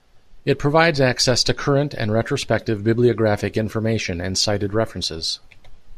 It provides access to current and retrospective bibliographic information and cited references.